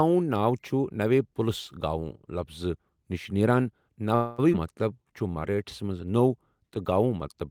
گاؤں' ناو چھُ نوے پُلسَ گاؤں لفظٕ نِش نیران، نوے مطلب چھُ مراٹھِس مَنٛز نوٚو تہٕ گاؤں مطلب